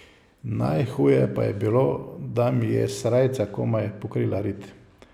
Najhuje pa je bilo, da mi je srajca komaj pokrila rit.